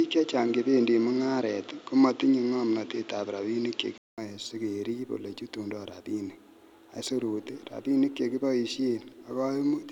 bik chechang chebendi mungaret, komotindoi ngomnotet ab rabinik chekimoe sikerib ele chutundoi rabinik, aisurut, rabinik che kiboishen ak koimutiet